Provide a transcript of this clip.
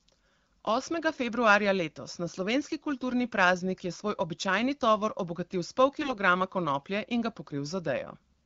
Osmega februarja letos, na slovenski kulturni praznik, je svoj običajni tovor obogatil s pol kilograma konoplje in ga pokril z odejo.